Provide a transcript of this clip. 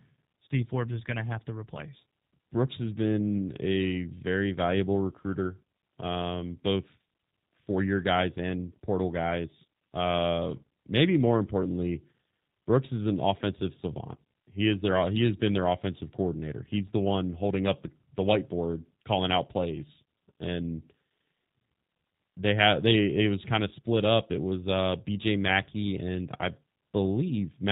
Steve Forbes is going to have to replace? Brooks has been a very valuable recruiter, um, both four year guys and portal guys. Uh, maybe more importantly, Brooks is an offensive savant. He is their he has been their offensive coordinator. He's the one holding up the, the whiteboard, calling out plays, and they had they it was kind of split up. It was uh, B.J. Mackey and I believe